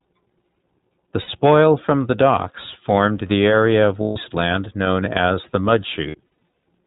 The spoil from the docks formed the area of wasteland known as the Mudchute.